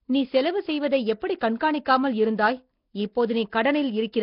நீ செலவு செய்வதை எப்படி கண்காணிக்காமல் இருந்தாய்? இப்போது நீ கடனில் இருக்கிறாய்.